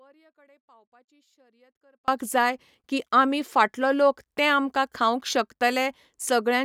करपाक जाय की आमी फाटलो लोक ते आमकां खावंक शकतले सगळ्यांचे